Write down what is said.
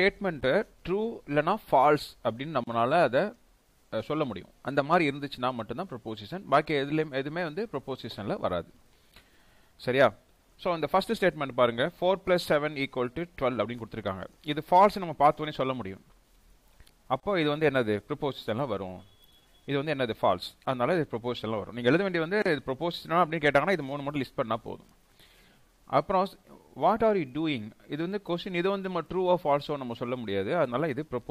ஸ்டேட்மெண்ட்டை ட்ரூ இல்லைனா ஃபால்ஸ் அப்படின்னு நம்மளால் அதை சொல்ல முடியும் அந்த மாதிரி இருந்துச்சுன்னா மட்டும்தான் ப்ரொப்போசிஷன் பாக்கி எதுலேயும் எதுவுமே வந்து ப்ரொப்போசிஷனில் வராது சரியா ஸோ அந்த ஃபஸ்ட்டு ஸ்டேட்மெண்ட் பாருங்கள் four plus seven equal to twelve அப்படின்னு கொடுத்துருக்காங்க இது ஃபால்ஸ் நம்ம பார்த்தோன்னே சொல்ல முடியும் அப்போ இது வந்து என்னது ப்ரொபோசிஷன்லாம் வரும் இது வந்து என்னது ஃபால்ஸ் அதனால் இது ப்ரொபோசிஷன்லாம் வரும் நீங்கள் எழுத வேண்டிய வந்து இது ப்ரொபோசிஷனா அப்படின்னு கேட்டாங்கன்னா இது மூணு மட்டும் லிஸ்ட் பண்ணால் போதும் அப்புறம் வாட் ஆர் யூ டூயிங் இது வந்து கொஸ்டின் இது வந்து நம்ம ஆஃப் ஃபால்ஸோ நம்ம சொல்ல முடியாது அதனால் இது